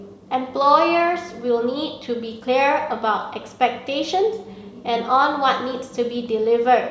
employers will need to be clear about expectations and on what needs to be delivered